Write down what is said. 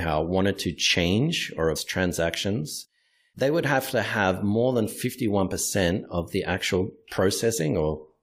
power wanted to change or reverse transactions they would have to have more than 51% of the actual processing, or